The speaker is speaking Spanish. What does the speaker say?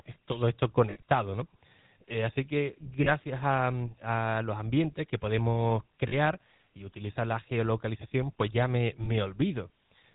todo esto conectado, ¿no? Eh, así que gracias a, los ambientes que podemos crear y utilizar la geolocalización, pues ya me, me olvido.